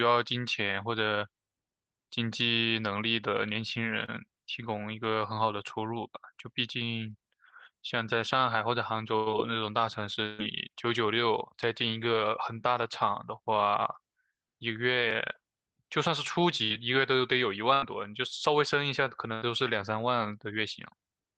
要金钱或者经济能力的年轻人提供一个很好的出路。就毕竟像在上海或者杭州那种大城市，你九九六再进一个很大的厂的话，一个月就算是初级，一个月都得有一万多，你就稍微升一下，可能都是两三万的月薪。